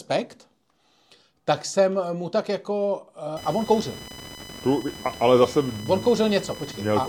respekt, tak jsem mu tak jako, eh, a on kouřil. Tu, ale zase... On kouřil něco, počkej. Měl a,